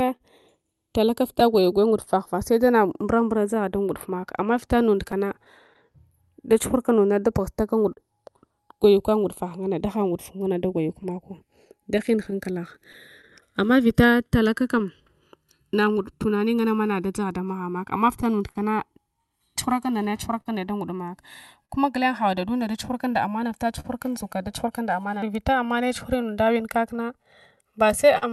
talaka vita gwayu gwaya ngudufaghfa sedena mbura mbura dzagha dun ngudufmgaks amma vita ndundkana dachughurka ndundna dabugnustaka ngwayuka ngudufagh nganna daha ngudufun nganna dagwayuk makuwe daghing hankalagh amma vita talalakam nonguduf tunani ngansma dadzogha damaguan maka amma vita ndundkan chughuraka ndana chughurka ndadamallka kuma guleng agha dadunda da chughuraka nda’amana vita chughurksun dzuka dachughurks ndalamana vita amana chughuri ndundowin kakna base